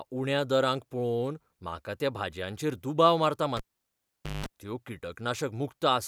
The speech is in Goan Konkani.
उण्या दरांक पळोवन म्हाका त्या भाजयांचेर दुबाव मारता त्यो किटकनाशक मुक्त